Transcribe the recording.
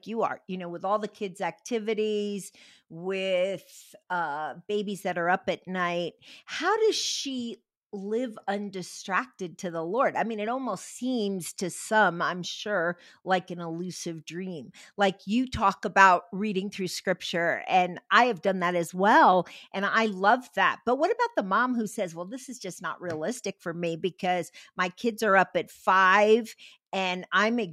you are, you know, with all the kids' activities, with uh, babies that are up at night, how does she live undistracted to the Lord. I mean, it almost seems to some, I'm sure, like an elusive dream. Like you talk about reading through scripture, and I have done that as well. And I love that. But what about the mom who says, well, this is just not realistic for me because my kids are up at five and I'm